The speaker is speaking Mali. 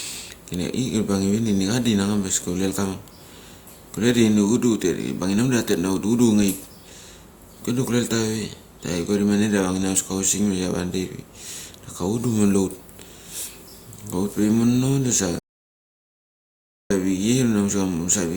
huri bangivi dini kadini angabes kuleka mak. Kule dini hutet ivi, tibanginamek da tetnahut da hut da hungaip. Kule dok kuleh tava tari kur imanap ma tavang samet ka hauski. Da ka hut da kule hut, kule pe imono da sa. avichei hunamu sa amungas avchei